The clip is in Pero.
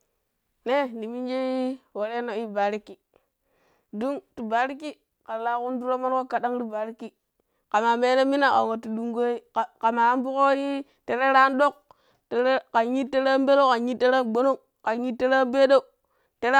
﻿Nee ni minjii ii waree no bariki dun tii bariki, kher laa khundu ptomon kho kadan tii bariki, khe maa mee na mina khan waattu dunkgo ii kha, khama ambu kho ii ta teeree an dok, khan yii teeree an pbele, khan yii teeree an gbononk khan yii teeree an pbeedeu teeree